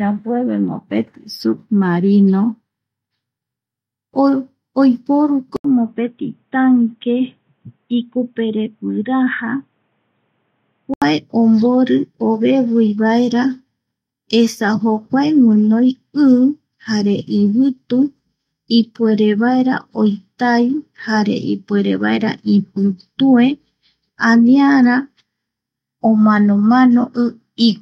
Yaerambueve mopeti submarino oi poruko mopeti tanque ikupere guiraja kua ombori ovevia vaera esa jokua guinoi i jare ivitu ipuere vaera oitai jare ipuerevaera ipitue aniara omanomano i iguipe.